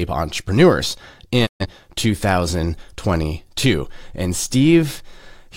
entrepreneurs in 2022. And Steve,